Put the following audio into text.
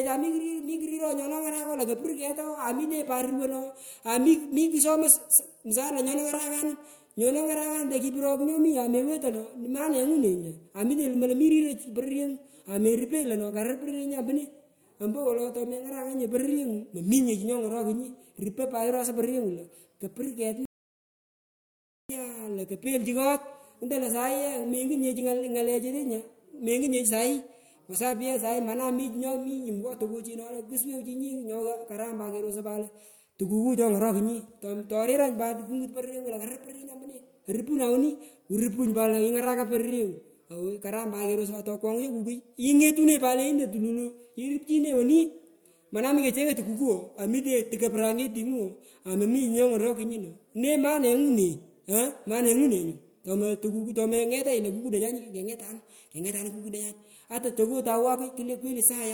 mikir mikuriro lo nyono ngarako lo kopur keto o amitenyi pat ruwoy no ami mikusomoi msaada lo nyono ngarakanun inyono nyarakante lumoi lo riroi chii pororyengu merupenyi lona karir pororyenyan mpone ompo wolo tomengarakanye pororyengu mominye chi nyongorokunyi rupo pat wi rosa pororyenga lo kopur ket nya ndo kopeichu kot ingutonyi lo saii ye mengiti nye chii ngulechetu nya mengutnye chii sahii kwa sapu ye saii manan mi chii nyomi yum ngo tukuchi no kusuwechunyi nyogha karam pat kerosoi pat lo tukuku chongorokunyi pat kungat pororyengu lo karir pororyenyan mpone arupuna woni irupunyi pat lo wuyo ngaraka pororyengu karam pat kerosoi tokwogh ye kukui ngaraka pororyengu kara pat kerosoi tokwogh ye kukui ingeturenyi pat lenyini lo tulululu irup chinenyi woni mana mikechengoi tukuku ooh amitenyi tukoi puranyetingu ooh amominye chii nyongorokunyi ine manengu ne aah manengu ne nyu tomengetanyi lo kukudonya kengetanun kukudonyan ata choko tawokoi kulo kweli